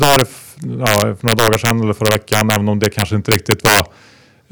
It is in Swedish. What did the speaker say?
här ja, för några dagar sedan eller förra veckan, även om det kanske inte riktigt var